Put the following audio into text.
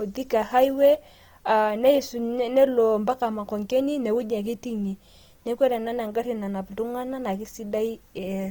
thika high way nelo ampaka makongeni, neeku ore ena naa egari nanap iltung'anak naa kisidai